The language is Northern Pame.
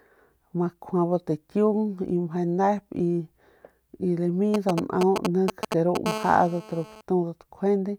y kjuabat kiung y lami nda nmau ke nduk mjadat ru batudat